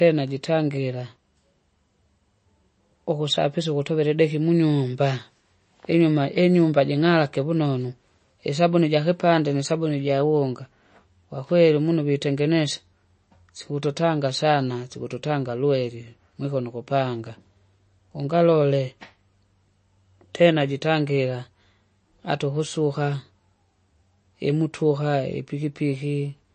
tena jitangira. Ukusapisa ukutovela ideki munyumba! inyuma inyumba jing'alake vunonu, isabuni jakipande nisabuni jawunga, kwakweli muno vitengenesa, sikututanga sana sikututanga lweri mwiko nukupanga. Ungalole tena jitangira, ata ukusuka, imutuha ipikipiki,